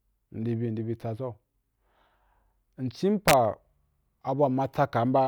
ndi bi, ndi tsaza’o mcim pa abu’a mma tsa kam ba